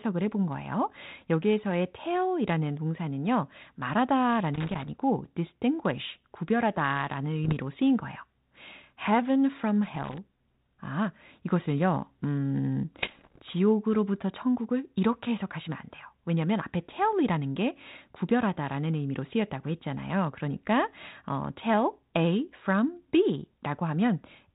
해석을 해본 거예요. 여기에서의 tell이라는 동사는요, 말하다라는 게 아니고 distinguish, 구별하다라는 의미로 쓰인 거예요. heaven from hell 아, 이것을요, 음, 지옥으로부터 천국을 이렇게 해석하시면 안 돼요. 왜냐면 앞에 tell이라는 게 구별하다라는 의미로 쓰였다고 했잖아요. 그러니까, 어, tell A from B 라고 하면